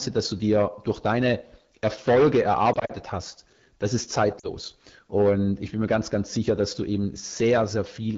das du dir durch deine Erfolge erarbeitet hast, das ist zeitlos. Und ich bin mir ganz, ganz sicher, dass du eben sehr, sehr viel